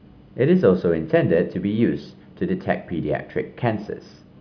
it is also intended to be used to detect paediatric cancers